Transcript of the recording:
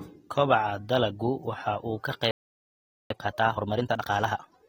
Kobaca dalaggu waxa uu ka qayb qaataa horumarinta dhaqaalaha.